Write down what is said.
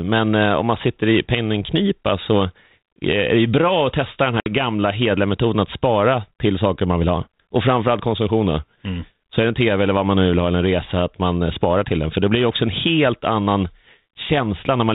men eh, om man sitter i penningknipa så eh, är det bra att testa den här gamla hedliga metoden att spara till saker man vill ha. Och framförallt konsumtion. Då. Mm. Så är det en tv eller vad man nu vill ha, eller en resa, att man sparar till den. För det blir också en helt annan känsla när man